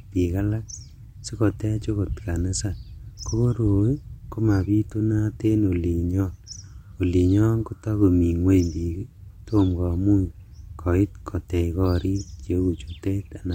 bik alak sikotech okot kanisa kokoroi komabitunat en olinyon, olinyon kotokomi ngweny bik tom komuch koit kotech korik cheuchutet anan